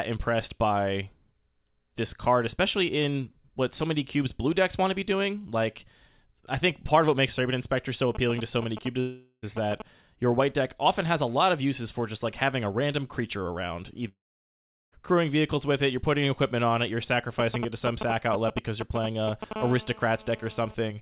impressed by this card, especially in what so many cubes blue decks want to be doing. Like, I think part of what makes Thraben Inspector so appealing to so many cube is that your white deck often has a lot of uses for just like having a random creature around. Either crewing vehicles with it, you're putting equipment on it, you're sacrificing it to some sack outlet because you're playing a aristocrats deck or something.